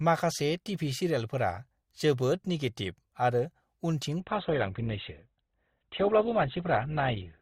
माखासे टि.भि. सिरियेलफोरा जोबोद निगेटिभ आरो उनथिं फासयलांफिन्नायसो थेवब्लाबो मानसिफ्रा नायो!